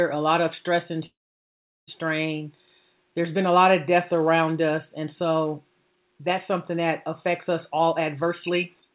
a lot of stress and strain. There's been a lot of death around us. And so that's something that affects us all adversely.